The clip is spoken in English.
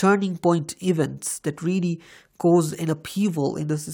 turning point events that really cause an upheaval in the